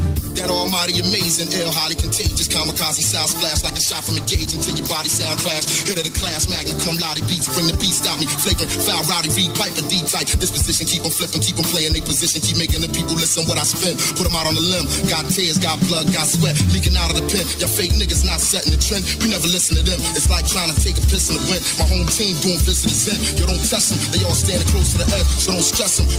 God Almighty, amazing, ill, highly contagious. Kamikaze sound splash like a shot from a gauge until your body sound clash. Head of the class, magna cum laude beats, bring the beats, stop me. Flagrant, foul, rowdy, read pipe, a D type. Disposition, keep them flipping, keep them playing they position, keep making the people listen what I spin. Put them out on the limb, got tears, got blood, got sweat, leaking out of the pen. Your fake niggas not setting the trend, we never listen to them. It's like trying to take a piss in the wind. My home team doing visitors in. Yo, don't test them, they all standing close to the edge, so don't stress them.